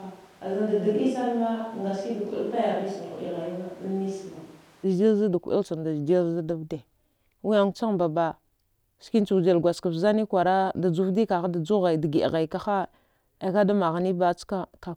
azanda dagəi sanima ngaskida kuəad payarnichan ghuəighaiva annisva zdilzada kuəanjanda zdilza wuəagchagh mbaba skinacha wujil gwadjgaft zani kwara dajuvdikaghada giəaghaikaha aikada maghanniba ska